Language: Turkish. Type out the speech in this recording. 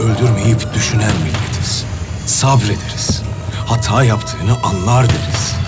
öldürmeyip düşünen milletiz. Sabrederiz. Hata yaptığını anlar deriz.